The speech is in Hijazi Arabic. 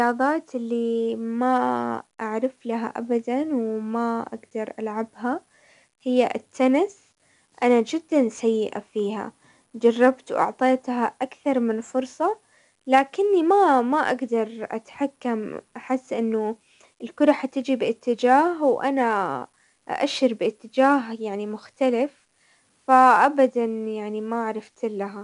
الرياضات اللي ما اعرف لها ابدا وما اقدر العبها هي التنس. انا جدا سيئة فيها، جربت واعطيتها اكثر من فرصة، لكني ما-ما اقدر اتحكم، حاسة انه الكرة حتجي باتجاه وانا ااشر باتجاه يعني مختلف ابدا يعني ما عرفت لها.